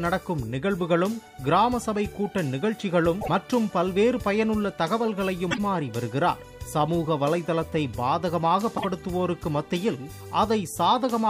நடக்கும் நிகழ்வுகளும் கிராம சபை கூட்ட நிகழ்ச்சிகளும் மற்றும் பல்வேறு பயனுள்ள தகவல்களையும் பரிமாறி வருகிறார் சமூக வலைதளத்தை பாதகமாக பயன்படுத்துவோருக்கு மத்தியில் அதை சாதகமாக